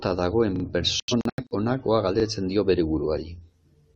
dagoen pertsonak honakoa galdetzen dio bere buruari.